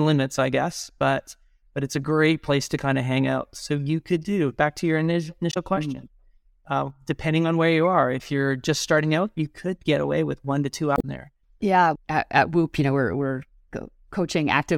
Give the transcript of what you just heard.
limits, I guess. But but it's a great place to kind of hang out. So you could do back to your initial mm. question. Uh, depending on where you are, if you're just starting out, you could get away with one to two there. Yeah, at, at Whoop, you know, we're we're coaching actively